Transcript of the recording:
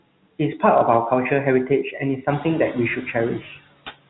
it's part of our culture heritage and is something that we should cherish